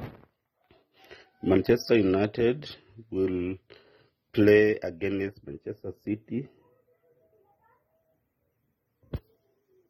Man United napuo atumo o Man City eshindanakino